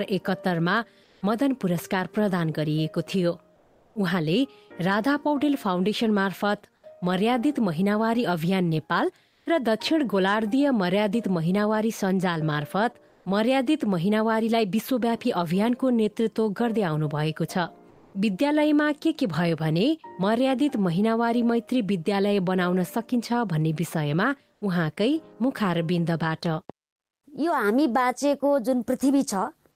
एकहत्तरमा मदन पुरस्कार प्रदान गरिएको थियो उहाँले राधा पौडेल फाउन्डेसन मार्फत मर्यादित महिनावारी अभियान नेपाल र दक्षिण गोलार्धीय मर्यादित महिनावारी सञ्जाल मार्फत मर्यादित महिनावारीलाई विश्वव्यापी अभियानको नेतृत्व गर्दै आउनुभएको छ विद्यालयमा के के भयो भने मर्यादित महिनावारी मैत्री विद्यालय बनाउन सकिन्छ भन्ने विषयमा उहाँकै मुखार बिन्दबाट यो हामी बाँचेको जुन पृथ्वी छ